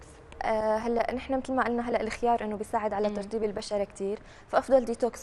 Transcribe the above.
آه، هلا نحن مثل ما قلنا هلا الخيار انه بيساعد على ترطيب البشره كثير فافضل ديتوكس